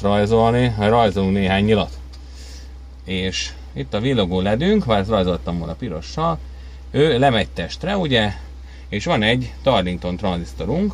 rajzolni, ha rajzolunk néhány nyilat. És itt a villogó ledünk, már ezt rajzoltam volna pirossal, ő lemegy testre, ugye, és van egy Darlington tranzisztorunk,